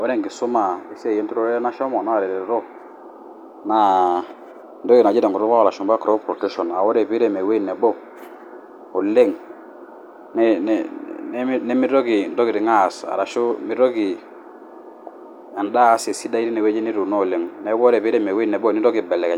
ore enkishuma esiai enturore nashomo naatareto naa entoki naji tenkutuk oolashumba crop rotation aa ore piirem ewoji nebo oleng' nemitoki intokitin aas ashu nimitoki endaa aas esidai teine woji nituuno oleng', neeku ore piirem ewoji nebo nintoki aibelekenyaki,